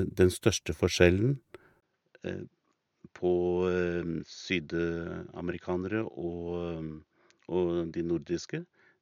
største forskjellen på sydamerikanere og og de nordiske,